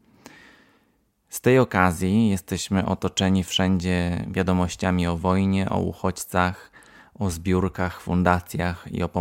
Z tej okazji jesteśmy otoczeni wszędzie wiadomościami o wojnie, o uchodźcach, o zbiórkach, fundacjach i o